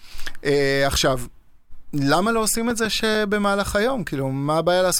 אה, עכשיו, למה לא עושים את זה שבמהלך היום? כאילו, מה הבעיה לעשות